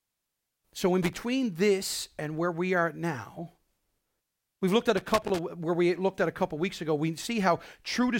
So, in between this and where we are now, We've looked at a couple of where we looked at a couple weeks ago. We see how true